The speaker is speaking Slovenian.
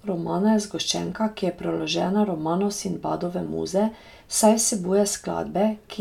romana je zgoščenka, ki je priložena romanu Sinbadove muze, saj vsebuje skladbe,